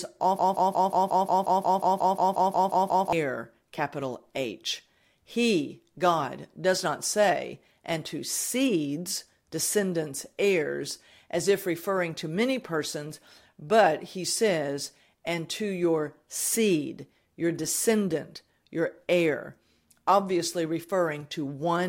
heir, capital H. He, God, does not say, and to seeds, descendants, heirs, as if referring to many persons, but he says, and to your seed, your descendant, your heir, obviously referring to one